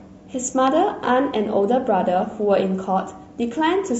his mother aunt and older brother who were in court declined to